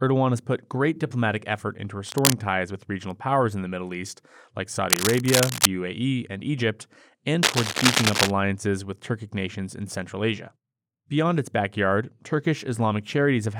Erdogan has put great diplomatic effort into restoring ties with regional powers in the Middle East, like Saudi Arabia, the UAE, and Egypt, and towards beefing up alliances with Turkic nations in Central Asia. Beyond its backyard, Turkish Islamic charities have